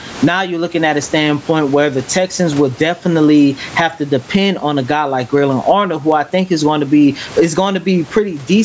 now you're looking at a standpoint where the Texans will definitely have to depend on a guy like Grayland Arnold, who I think is going to be is going to be pretty decent.